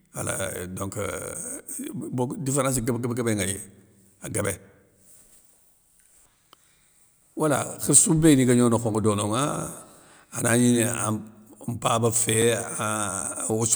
Wala euuh donc bogue différence guéb guébé nŋéy, a guébé. Wala khirssou béni gagno nokhonŋa dononŋa anagni am mpaba fé an ossou